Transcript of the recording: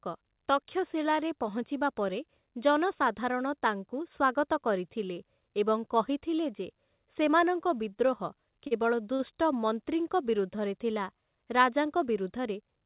ତକ୍ଷଶୀଳାରେ ପହଞ୍ଚିବା ପରେ ଜନସାଧାରଣ ତାଙ୍କୁ ସ୍ୱାଗତ କରିଥିଲେ ଏବଂ କହିଥିଲେ ଯେ ସେମାନଙ୍କ ବିଦ୍ରୋହ କେବଳ ଦୁଷ୍ଟ ମନ୍ତ୍ରୀଙ୍କ ବିରୁଦ୍ଧରେ ଥିଲା, ରାଜାଙ୍କ ବିରୁଦ୍ଧରେ